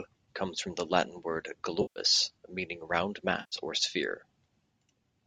comes from the Latin word "globus", meaning round mass or sphere.